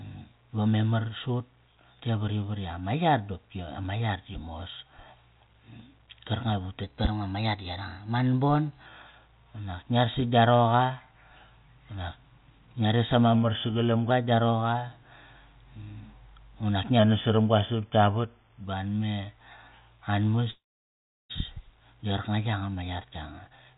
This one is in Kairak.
Va memar sa ut te varivat i ama yar dopki ama yar di mos Karkanga va utet peram nga ma yar di yaranga. Man bon, unak ngiar si gia roqa, unak ngia res ama mar sagalamga gia roqa, unak ngia nas saramga sap tka vat ba an me an mas. Di qarkanga yanga ma yar yanga.